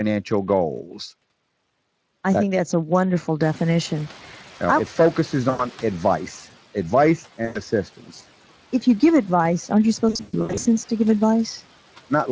financial goals. I that, think that's a wonderful definition. it focuses advice, advice and assistance. If you give advice, aren't you supposed to be licensed to give advice? Not